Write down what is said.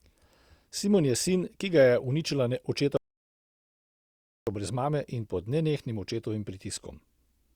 Simon je sin, ki ga je uničila očetova brez mame in pod nenehnim očetovim pritiskom.